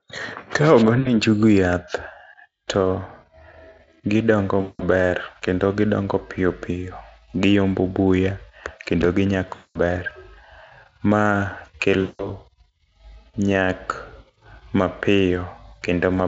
Ka omany ne njugu yath to gidongo maber kendo gidongo piyo piyo , giyombo buya kendo ginyak maber. Ma kelo nyak mapiyo kendo